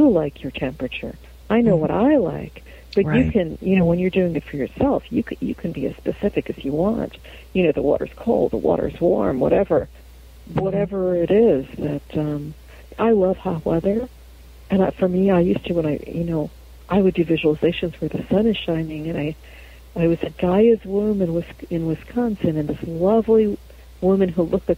like your temperature. I know mm-hmm. what I like, but right. you can, you know, when you're doing it for yourself, you can, you can be as specific as you want. You know, the water's cold, the water's warm, whatever, mm-hmm. whatever it is that, um, I love hot weather. And I, for me, I used to when I, you know, I would do visualizations where the sun is shining and I, I was at Gaia's womb in, in Wisconsin, and this lovely woman who looked like